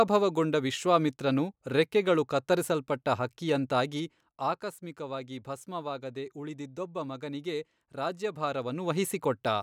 ಪರಾಭವಗೊಂಡ ವಿಶ್ವಾಮಿತ್ರನು ರೆಕ್ಕೆಗಳು ಕತ್ತರಿಸಲ್ಪಟ್ಟ ಹಕ್ಕಿಯಂತಾಗಿ ಆಕಸ್ಮಿಕವಾಗಿ ಭಸ್ಮವಾಗದೆ ಉಳಿದಿದ್ದೊಬ್ಬ ಮಗನಿಗೆ ರಾಜ್ಯಭಾರವನ್ನು ವಹಿಸಿಕೊಟ್ಟ